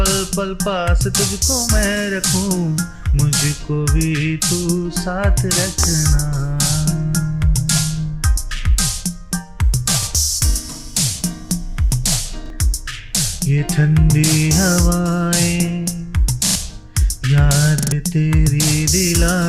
पल पल पास तुझको मैं रखूँ मुझको भी तू साथ रखना ये ठंडी हवाएं यादें तेरी दिलाए